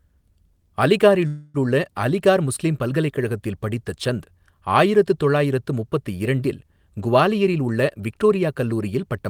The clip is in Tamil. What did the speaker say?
அளிகாரிலுள்ள அலிகார் முஸ்லிம் பல்கலைக்கழகத்தில் படித்த சந்த், ஆயிரத்து தொள்ளாயிரத்து முப்பத்து இரண்டில் குவாலியரில் உள்ள விக்டோரியா கல்லூரியில் பட்டம்